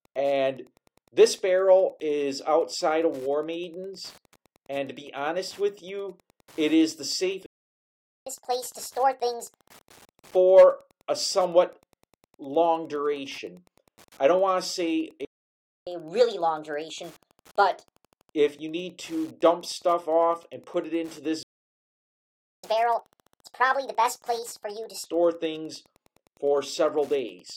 And this barrel is outside of Warmaiden's. And to be honest with you, it is the safest place to store things for a somewhat long duration. I don't want to say a really long duration, but if you need to dump stuff off and put it into this barrel it's probably the best place for you to store things for several days.